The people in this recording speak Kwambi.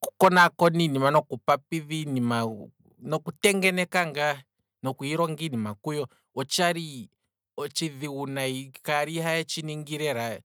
konaakona iinima noku papidha iinima noku tengeneka ngaa, otshali otshidhigu nayi kaya li haye tshi ningi lela